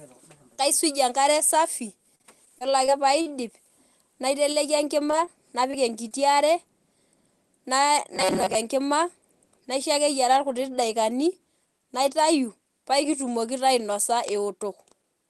Kaisujie enkare safi yiolo ake pee aidip naiteleiki enkima napik enkiti are naainok enkima naisho ake eyiaraa ilkuti dakikani naitayu paa aikitumoki naa ainosa eoto.